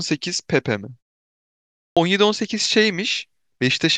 Pepe mi? 17-18 şeymiş. Beşiktaş'ın